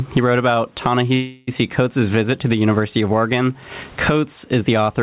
He wrote about Ta-Nehisi Coates' visit to the University of Oregon. Coates is the author